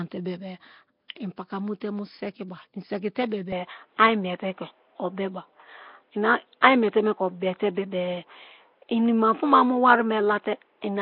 bebe-e i paka mu te mu sekiba i seki te bebe a imiete ke obeba a imiete ke obete bebe-e ini mapu me mu wari late ina